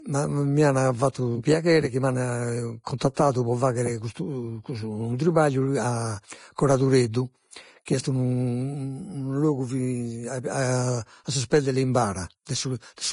Ma mi an fattu piaghere chi m'an cuntattadu pro faghere custu custu unu tripagliu a Curadoreddu, chi est unu logu a sos pes de Limbara, de su